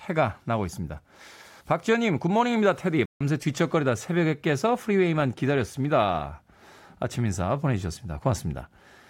해가 나고 있습니다. 박지현님 굿모닝입니다. 테디 밤새 뒤척거리다 새벽에 깨서 프리웨이만 기다렸습니다. 아침 인사 보내주셨습니다. 고맙습니다.